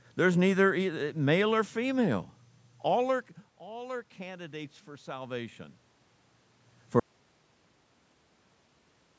There's neither male or female. All are, all are candidates for salvation. For